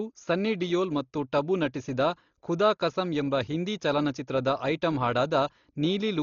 ಸನ್ನಿ ಡಿಯೋಲ್ ಮತ್ತು ಟಬು ನಟಿಸಿದ ಖುದಾ ಕಸಮ್ ಎಂಬ ಹಿಂದಿ ಚಲನಚಿತ್ರದ ಐಟಂ ಹಾಡಾದ ,ನೀಲಿ